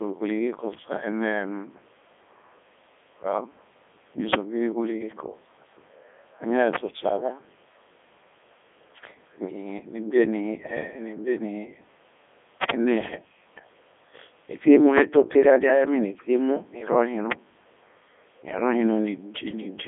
kúliġikosa eneem wauw nízobiḃiġuliġiko. Añaheźuśuaḃaan ni- nímbieni nímbieni énehe, níṗumuhetotiri adiahemi níṗimu nirohinum, nirohinum ní- nídiewu